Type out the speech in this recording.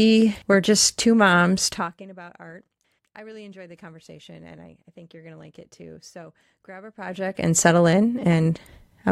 We were just two moms talking about art. I really enjoyed the conversation, and I, I think you're going to like it too. So grab a project and settle in, and I'll